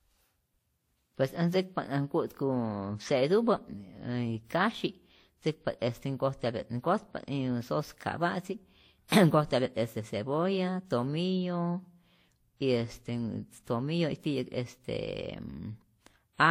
Pues äj ntzäkpa't äj nku'tkuuu se'tupä, ä kasyi ntzäkpa't este nkojtapya't nkotpa't sojskapa'tzi, nkojtapya't este cebolla, tomillo y este tomillo y ti'yäk est